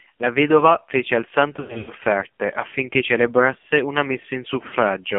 La vedova fece al santo delle offerte, affinché celebrasse una messa in suffragio.